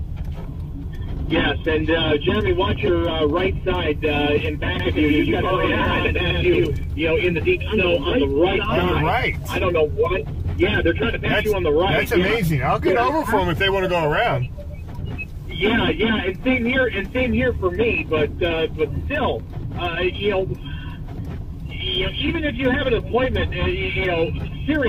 Yes, and uh, Jeremy, watch your uh, right side uh, back of you. You've got somebody oh, yeah. trying to pass you, you know, in the deep snow on the right, on the right. I don't know what. Yeah, they're trying to pass that's, you on the right. That's yeah. amazing. I'll get over for them if they want to go around. Yeah, yeah, and same here, and same here for me. But uh, but still, uh, you know, even if you have an appointment, uh, you know,